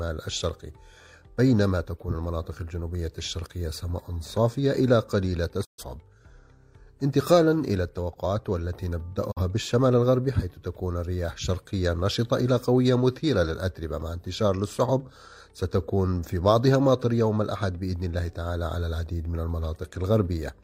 الشرقي بينما تكون المناطق الجنوبية الشرقية سماء صافية إلى قليلة السحب انتقالا إلى التوقعات والتي نبدأها بالشمال الغربي حيث تكون الرياح شرقية نشطة إلى قوية مثيرة للأتربة مع انتشار للسحب ستكون في بعضها ماطر يوم الأحد بإذن الله تعالى على العديد من المناطق الغربية